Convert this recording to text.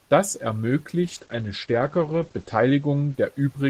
Das ermöglicht eine stärkere Beteiligung der übrigen